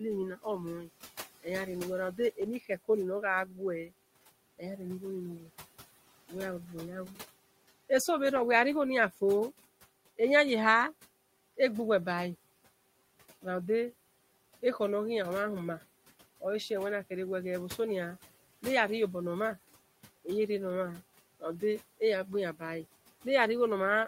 eyanrie nuwe ramude eni-khekoni no ghawe eyan rienigho ni nu we eso bhero egharigho nuwe eyan yeho eyanyeha egbuwe bale ramude ekhor noghian ma olashi wenakere obhoesonia neyariyobor-nombran eyerie nemhan ramude eyan gbi-yan bale neyarighonomhan